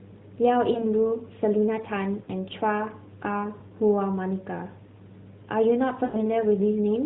Liao Yingru Selena Tan and Chua Ah Huwa Monica are you not familiar with these names